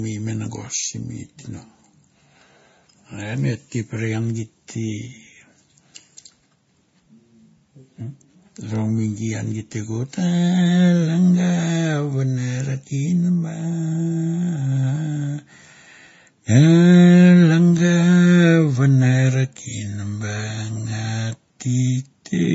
geit te rongme gi ian gi te ko "ta langa u nere kin ma a a a langa ve ne ra kin banga ti